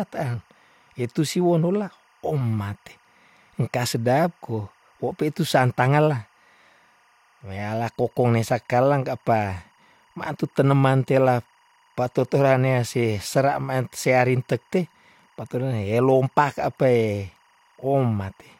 teang itu siwon dola omate engka sedap ko wo pe tu santangala weala kokong nesakalang apa maantu teneman tela patoto lanease sera man searin tekte pato torane elompak apae omate